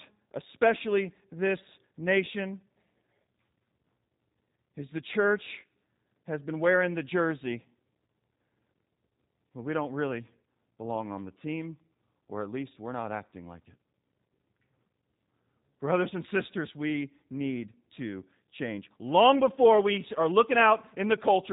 especially this nation, is the church has been wearing the jersey, but we don't really belong on the team, or at least we're not acting like it. Brothers and sisters, we need to change. Long before we are looking out in the culture